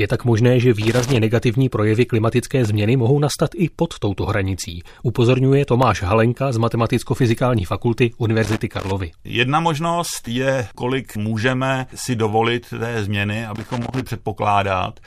Je tak možné, že výrazně negativní projevy klimatické změny mohou nastat i pod touto hranicí, upozorňuje Tomáš Halenka z Matematicko-fyzikální fakulty Univerzity Karlovy. Jedna možnost je, kolik můžeme si dovolit té změny, abychom mohli předpokládat,